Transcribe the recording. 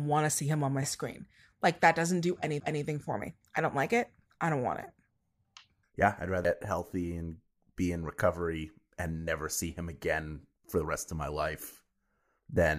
want to see him on my screen. Like that doesn't do anything for me. I don't like it. I don't want it. Yeah, I'd rather get healthy and be in recovery and never see him again for the rest of my life than